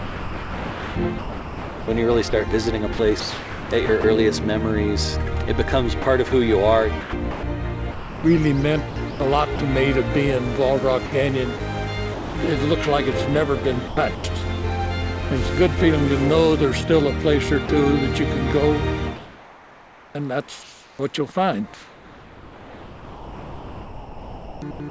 When you really start visiting a place at your earliest memories, it becomes part of who you are. Really meant a lot to me to be in Bald Rock Canyon it looks like it's never been touched. And it's a good feeling to know there's still a place or two that you can go, and that's what you'll find.